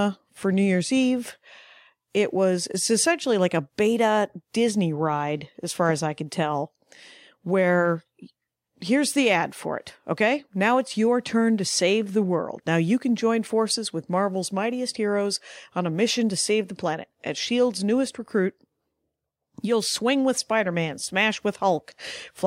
for New Year's Eve it was it's essentially like a beta Disney ride, as far as I can tell, where here's the ad for it. Okay. Now it's your turn to save the world. Now you can join forces with Marvel's mightiest heroes on a mission to save the planet. At Shield's newest recruit, You'll swing with Spider Man, smash with Hulk, fly